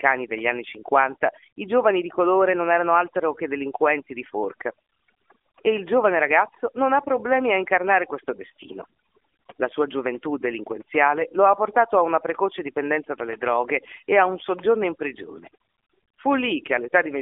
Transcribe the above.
degli anni 50 i giovani di colore non erano altro che delinquenti di forca. E il giovane ragazzo non ha problemi a incarnare questo destino. La sua gioventù delinquenziale lo ha portato a una precoce dipendenza dalle droghe e a un soggiorno in prigione. Fu lì che all'età di